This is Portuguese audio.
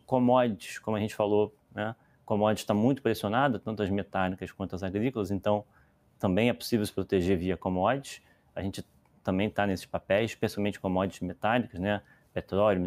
commodities, como a gente falou, né, commodity está muito pressionada, tanto as metálicas quanto as agrícolas, então também é possível se proteger via commodities. A gente também está nesses papéis, especialmente commodities metálicas, né? petróleo,